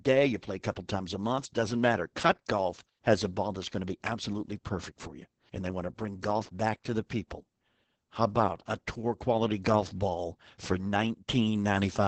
day, you play a couple times a month, doesn't matter. Cut Golf has a ball that's going to be absolutely perfect for you. And they want to bring golf back to the people. How about a tour quality golf ball for $19.95